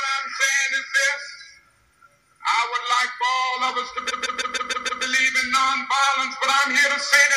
I'm saying is this. I would like for all of us to believe in nonviolence, but I'm here to say